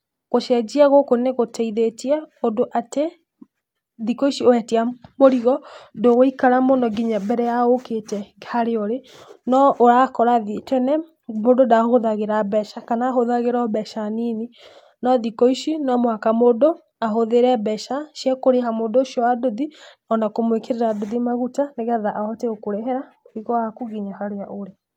gũcenjia gũkũ nĩgũteithĩtie ũndũ atĩ thikũ ici wetia mũrigo, ndũgũikara mũno mbere ya ũkĩte harĩa ũrĩ, no ũrakora tene mũndũ ndahũthagĩra mbeca kana ahũthagĩra o mbeca nini, no thikũ ici nomũhaka mũndũ ahũthĩre mbeca cia kũrĩha mũndũ ũcio wa nduthi ona kũmwĩkĩrira nduthi maguta, nĩgetha ahote gũkũrehera mũrigo waku nginya harĩa ũrĩ.